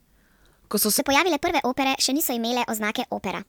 Ko so se pojavile prve opere, še niso imele oznake opera.